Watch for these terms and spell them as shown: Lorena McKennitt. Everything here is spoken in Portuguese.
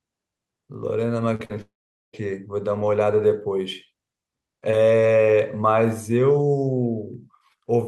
Lorena McKennitt, aqui. Vou dar uma olhada depois. É, mas eu ouvia